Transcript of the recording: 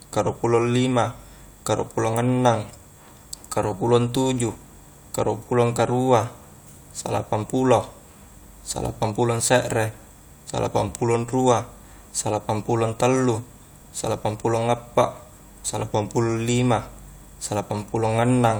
karua pulo lima, karua pulong annang, karua pulong tuju, karua pulong karua, salapang pulo, salapang pulong se're, salapang pulong rua salapang pulong tallu, salapang pulong appa, salapang pulong lima, salapang pulong annang,